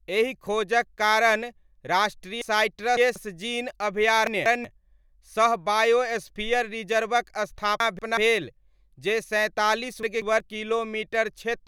एहि खोजक कारण राष्ट्रीय साइट्रस जीन अभयारण्य सह बायोस्फीयर रिजर्वक स्थापना भेल जे सैंतालीस वर्ग किलोमीटर क्षेत्रमे